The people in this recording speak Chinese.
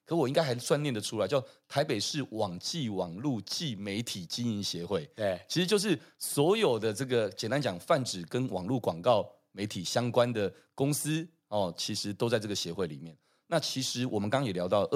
可我应该还算念得出来，叫台北市网际网路暨媒体经营协会。哎，其实就是所有的这个简单讲，泛指跟网络广告媒体相关的公司哦，其实都在这个协会里面。那其实我们刚刚也聊到，